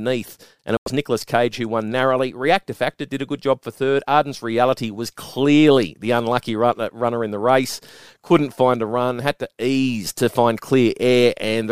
underneath, and it was Nicholas Cage who won narrowly. Reactor Factor did a good job for third. Arden's Reality was clearly the unlucky uh, runner in the race. Couldn't find a run, had to ease to find clear air, and the